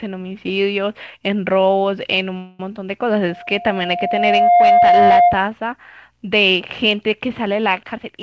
en homicidios, en robos, en un montón de cosas. Es que también hay que tener en cuenta la tasa de gente que sale de la cárcel